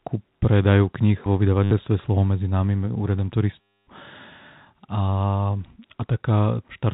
ku predaju kníh vo vydavateľstve Slovo medzi nami úradom turistov. A, a taká